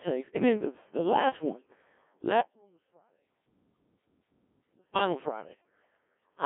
takes. And then the the last one, last final Friday. I